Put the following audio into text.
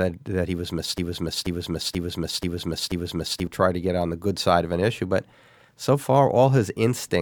that that he was mistaken try to get on the good side of an issue. But so far, all his instincts